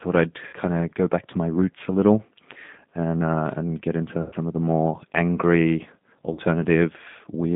thought I'd kind of go back to my roots a little and uh, and get into some of the more angry alternative, weird